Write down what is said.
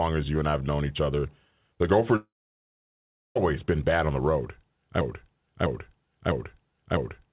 long as you and I've known each other, the Gophers always been bad on the road. I